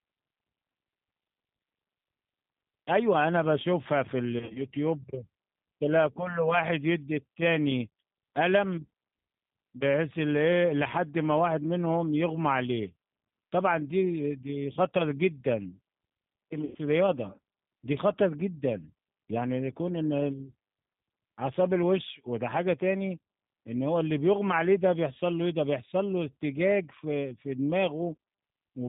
ايوه انا بشوفها في اليوتيوب تلاقي كل واحد يدي التاني قلم بحيث اللي ايه لحد ما واحد منهم يغمى عليه طبعا دي دي خطر جدا دي مش رياضة دي خطر جدا يعني يكون ان ال- اعصاب الوش وده حاجة تاني ان هو اللي بيغمى عليه ده بيحصل له ايه ده بيحصل له ارتجاج في في دماغه